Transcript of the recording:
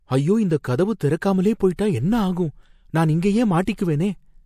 ஐயோ! இந்தக் கதவு திறக்காமலே போயிட்டா என்ன ஆகும், நான் இங்கேயே மாட்டிக்குவேனே!